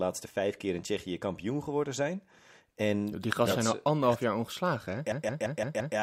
laatste vijf keer in Tsjechië kampioen geworden zijn. En die gasten zijn al anderhalf jaar ongeslagen, hè? Ja,